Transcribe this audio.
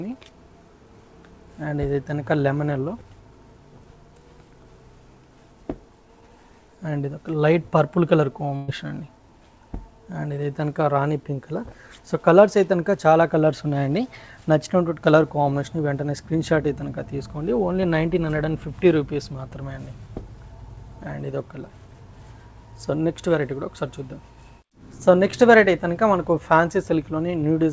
and ఇది కనుక lemon yellow and ఇది ఒక లైట్ పర్పుల్ కలర్ కాంబినేషన్ అండి అండ్ ఇది కనుక rani pink colour so colours అయితే కనుక చాలా కలర్స్ ఉన్నాయండి నచ్చినటువంటి కలర్ కాంబినేషన్ వెంటనే స్క్రీన్ షాట్ అయితే కనుక తీసుకోండి only nineteen hundred and fifty rupees మాత్రమే అండి అండ్ ఇది ఒక కలర్ సో నెక్స్ట్ వెరైటీ కూడా ఒకసారి చూద్దాం సో నెక్స్ట్ వెరైటీ కనుక మనకు ఫ్యాన్సీ సిల్క్లోని న్యూ